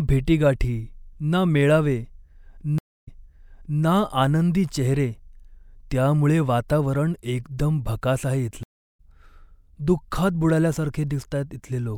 भेटीगाठी, ना मेळावे, ना आनंदी चेहरे, त्यामुळे वातावरण एकदम भकास आहे इथलं. दुःखात बुडाल्यासारखे दिसतायत इथले लोक.